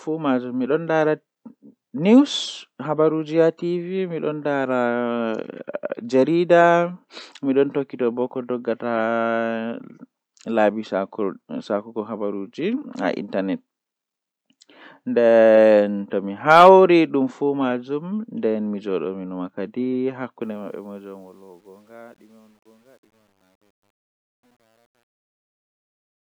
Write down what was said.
do mi dillan feere am nden mi yahan mi yotta wakkati jei mi mari haaje wala mo darni am walamo